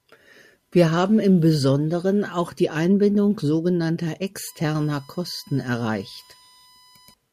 Wir haben im Besonderen auch die Einbindung so genannter externer Kosten erreicht.